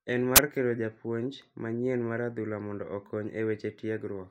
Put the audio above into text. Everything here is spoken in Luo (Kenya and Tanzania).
En mar kelo japuonj manyien mar adhula mondo okony e weche tiegruok.